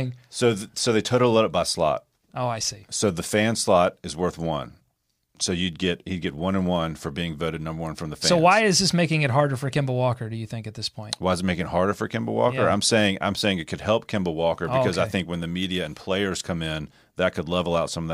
So, th- so they total it up by slot. Oh, I see. So the fan slot is worth one. So you'd get he'd get one and one for being voted number one from the fans. So why is this making it harder for Kemba Walker? Do you think at this point? Why is it making it harder for Kemba Walker? Yeah. I'm saying I'm saying it could help Kemba Walker oh, because oh, okay. I think when the media and players come in, that could level out some of